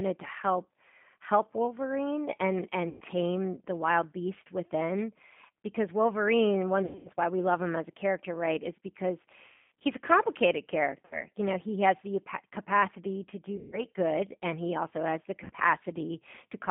wanted to help help Wolverine and and tame the wild beast within because Wolverine, one of the reasons why we love him as a character, right, is because he's a complicated character. You know, he has the capacity to do great good, and he also has the capacity to